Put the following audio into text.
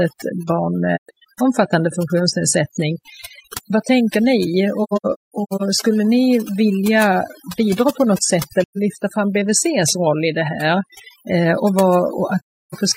ett barn med omfattande funktionsnedsättning. Vad tänker ni och, och, skulle ni vilja bidra på något sätt eller lyfta fram BVCs roll i det här? Eh, och, vad, och, att kanske